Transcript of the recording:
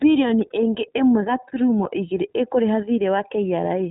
Mbirioni ĩngĩ ĩmwe gaturumo igĩrĩ ĩkũrĩha thirĩ wa KRA.